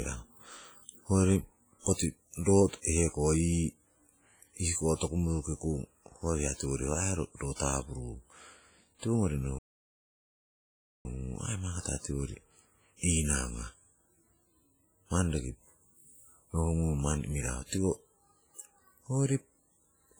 mirahu hoyori poti ro heko yii ihko toku murukikuung, ho hiya tiworiko ho aii ro tapuruung, tiwongori nohungung ong aii mahkata tiwori inangah manni roki nohungung manni mirahu tiko hoyori